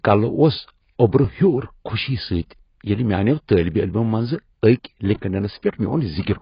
کلہ اوس اوٚبرٕ ہیوٚر خوشی سۭتۍ ییٚلہ میانیو طالب علمو منزٕ اكۍ لِنكڈ اِنس پیٹھ میون ذِكر